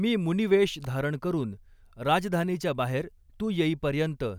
मी मुनिवेष धारण करून राजधानीच्या बाहेर तू येईपर्यंत